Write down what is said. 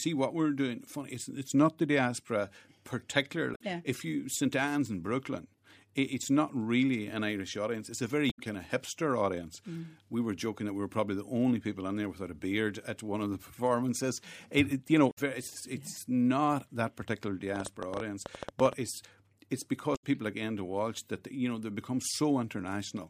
see what we're doing, funny. It's it's not the diaspora particularly. yeah. if you St Ann's in Brooklyn, it's not really an Irish audience. It's a very kind of hipster audience. Mm. We were joking that we were probably the only people on there without a beard at one of the performances. It, it you know, very, it's, it's yeah. not that particular diaspora audience, but it's it's because people like Enda Walsh that you know they become so international.